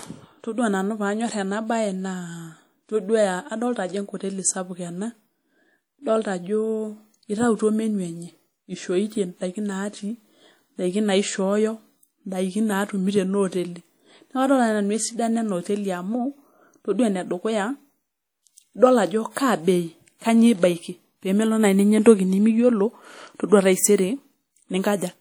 paanyor ena baye adolita ajo enkoteli sapuk ena adolita ah eitayu menu eishootie indaiki naatii indaiki naaishooyo naa kanyor nanu ena oteli amu todua ene dukuya idol ajo kaa bei kanyioo ibaiki paa ore taisere nimenkaja